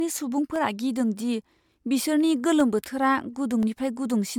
सुबुंफोरा गिदों दि बिसोरनि गोलोम बोथोरा गुदुंनिफ्राय गुदुंसिन